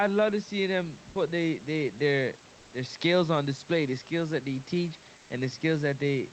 I would love to see them put they they their their skills on display, the skills that they teach and the skills that they,